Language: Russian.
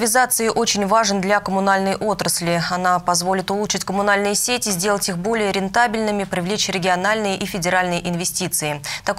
цифровизации очень важен для коммунальной отрасли. Она позволит улучшить коммунальные сети, сделать их более рентабельными, привлечь региональные и федеральные инвестиции.